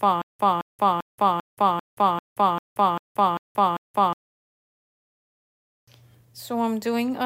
So I'm doing